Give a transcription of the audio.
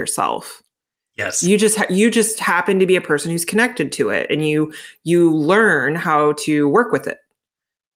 yourself. Yes, you just ha- you just happen to be a person who's connected to it, and you you learn how to work with it.